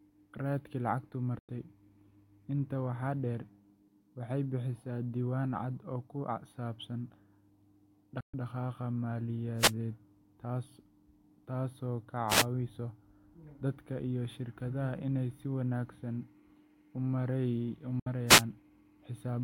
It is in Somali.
raadkii lacagtu martay. Intaa waxaa dheer, waxay bixisaa diiwaan cad oo ku saabsan dhaqdhaqaaqa maaliyadeed taasoo ka caawisa dadka iyo shirkadaha inay si wanaagsan u maareeyaan